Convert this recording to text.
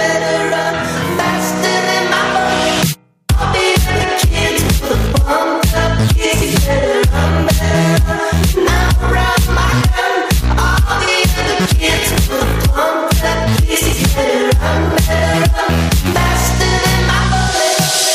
better.